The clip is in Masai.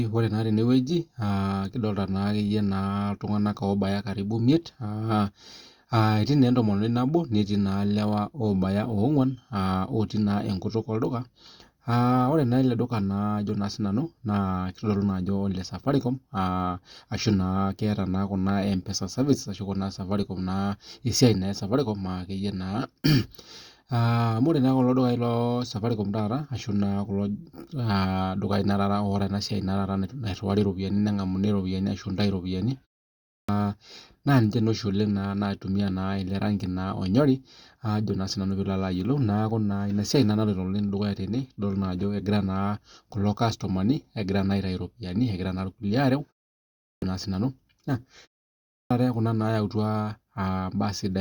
Ore naa tenewueji nikidolita iltung'ana obaya miet etii naa entomononi nabo netii elewa oobaya ong'uan otii naa enkutuk olduka ore naa ele duka naa kitodolu Ajo ole safaricom ashu keeta naa mpesa services ashu Kuna esiai esafaricom akeyie naa amu ore kulo dukai lee safaricom taata kulo [cs dukai otaa eniriwariekie eropiani ashu Entau eropiani naa ninche oshi oleng naitumia ele rangi onyori neeku enasiai naloito dukuya oleng tene edol Ajo egira naa kulo kastomani aitayu eropiani egira naa irkulikae arew naa taata Kuna nayawutua mbaa sidai